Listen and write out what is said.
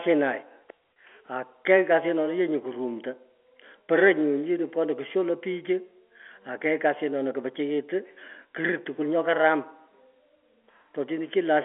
kasinai. okei kasanoni yee nyu kurumto. porer ye nyuu pkonoy kusholei pich ankei kasiona kipichiyit kurir tukwon nyo karam. Totino kilo